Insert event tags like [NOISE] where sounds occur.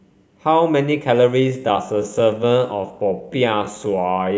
how many calories does a [UNINTELLIGIBLE] of Popiah Sayur